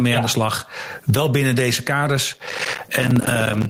ermee aan de slag. Wel binnen deze kaders. En ehm,